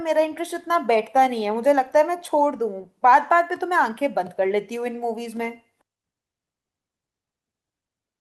मेरा इंटरेस्ट इतना बैठता नहीं है मुझे लगता है मैं छोड़ दूँ बात बात पे तो मैं आंखें बंद कर लेती हूँ इन मूवीज में